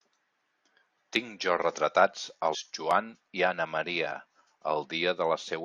Tinc jo retratats Joan i Anna Maria, el dia de les